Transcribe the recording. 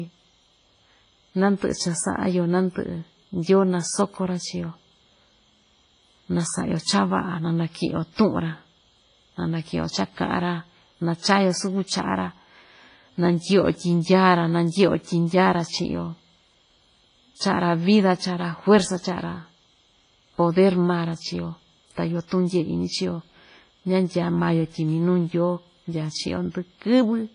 na‑ndɨꞌɨ cha‑saꞌa‑yo nandɨꞌɨ ndyoo nasoko‑ra chii‑yo, na saꞌa‑yo chaa vaꞌa na na‑ nakiꞌi‑yo tuꞌun‑ra na‑nakɨꞌɨ‑yo cha kaꞌa‑ra naa chaa‑yo sukun chaꞌa‑ra na ndyeꞌe‑yo tyi ndyaa‑ra na ndyeꞌe‑yo tyi ndyaa‑ra chiꞌi‑yo chaꞌa‑ra vida chaꞌa‑ra fuerza chaꞌa‑ra poder maa‑ra chii‑yo ta iyo tuꞌun ndyee iñi chii‑yo, ña ndyaa maa‑yo tyi minuu ndyoo ndya chiꞌin‑yo ndɨkɨvɨ.